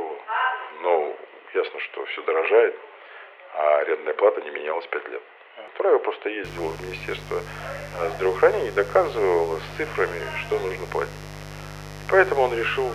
но ясно, что все дорожает, а арендная плата не менялась пять лет. Второе, просто ездил в Министерство э, здравоохранения и доказывал с цифрами, что нужно платить. И поэтому он решил